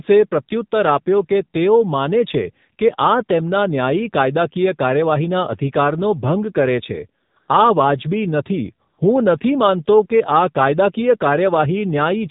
પ્રત્યુત્તર આપ્યો કે તેઓ માને છે કે આ તેમના ન્યાયી કાયદાકીય કાર્યવાહીના અધિકારનો ભંગ કરે છે, 'આ વાજબી નથી. હું નથી માનતો કે આ કાયદાકીય કાર્યવાહી ન્યાયી